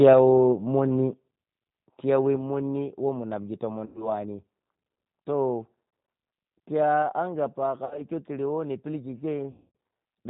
tiya who monni tiyawe monni whe munnapgi tomon yiwani toh, tiya angappa ka kyokkiri whe ni pilgi kei